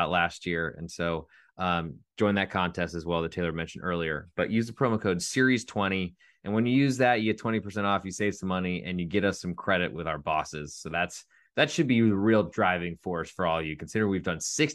hot last year. And so um, join that contest as well that Taylor mentioned earlier. But use the promo code SERIES20. And when you use that, you get 20% off, you save some money, and you get us some credit with our bosses. So that's that should be the real driving force for all you. Consider we've done